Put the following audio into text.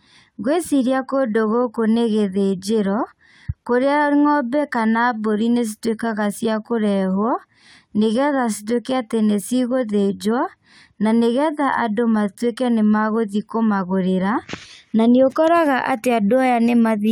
ngwĩciria kũndũ gũkũ nĩgĩthĩnjĩro, kũrĩa ng'ombe kana mbũri nĩcituĩkaga cia kũrehwo, nĩgetha cituĩke atĩ nĩcigũthĩnjwo, na nĩgetha andũ matuĩke nĩmagũthiĩ kũmagũrĩra, na nĩũkoraga atĩ andũ aya nĩmathiaga